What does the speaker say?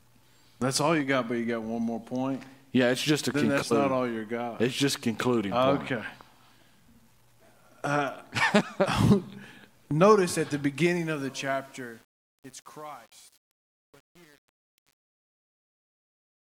That's all you got, but you got one more point. Yeah, it's just a. Then conclude. that's not all you got. It's just concluding. Point. Okay. Uh, notice at the beginning of the chapter, it's Christ, but here it's Jesus. Yeah.